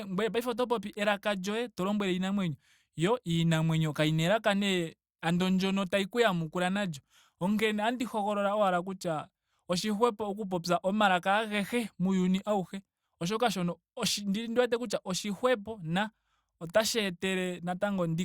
ngweye paife oto popi elaka lyoye to lombwele iinamwenyo. yo iinamwenyo kayina elaka nee ando ndyono tayi ku yamukula nalyo. Onkene otandi hogololola owala kutya oshihwepo oku popya omalaka agehe muuyuni auhe. oshoka shono ondi wete kutya oshihwepo na otashi etele naatngo ndi